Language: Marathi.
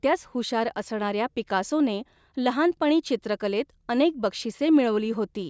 हुशार असणाऱ्या पिकासोने लहानपणी चित्रकलेत अनेक बक्षिसे मिळवली होती.